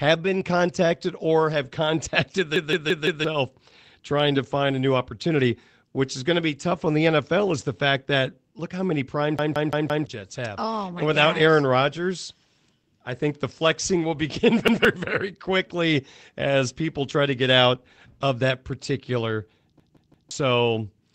have been contacted or have contacted the Jets yourself trying to find a new opportunity, which is going to be tough on the NFL is the fact that look how many primetime games the Jets have. Oh, my And without gosh. Aaron Rodgers – I think the flexing will begin very, very quickly as people try to get out of that particular game. So,